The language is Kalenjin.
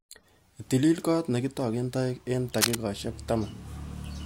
Itilil kot nekitoken toek eng dakikaishek taman